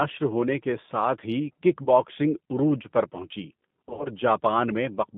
نشر ہونے کے ساتھ ہی کِک باکسنگ عروج پر پہنچی اور جاپان میں مقبول